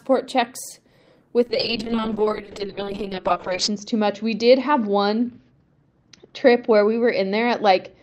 checks with the agent on board. It didn't really hang up operations too much. We did have one trip where we were in there at like